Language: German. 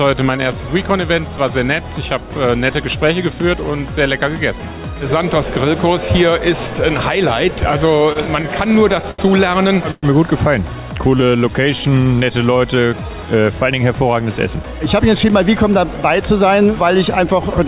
heute mein erstes Recon-Event, es war sehr nett. Ich habe äh, nette Gespräche geführt und sehr lecker gegessen. Santos Grillkurs hier ist ein Highlight. Also man kann nur dazu lernen. Hat mir gut gefallen coole Location, nette Leute, äh, vor allen Dingen hervorragendes Essen. Ich habe mich entschieden, bei Willkommen dabei zu sein, weil ich einfach